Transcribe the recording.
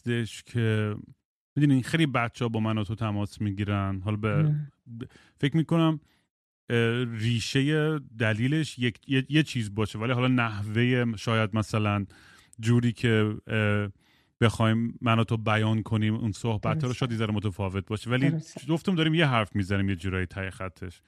هستش که میدونین خیلی بچه ها با من و تو تماس میگیرن حالا به فکر میکنم ریشه دلیلش یک... یه... چیز باشه ولی حالا نحوه شاید مثلا جوری که بخوایم منو تو بیان کنیم اون صحبت رو شاید ذره متفاوت باشه ولی گفتم داریم یه حرف میزنیم یه جورایی تای خطش